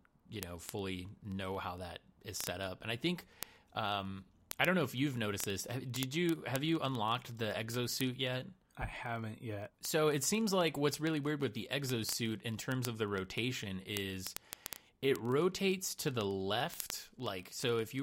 you know fully know how that is set up. And I think um, I don't know if you've noticed this. Did you have you unlocked the exosuit yet? I haven't yet. So it seems like what's really weird with the exosuit in terms of the rotation is it rotates to the left like so if you